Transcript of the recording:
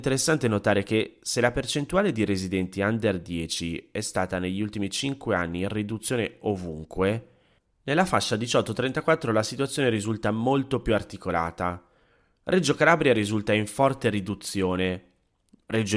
interessante notare che se la percentuale di residenti under 10 è stata negli ultimi 5 anni in riduzione ovunque, nella fascia 18-34 la situazione risulta molto più articolata. Reggio Calabria risulta in forte riduzione, Reggio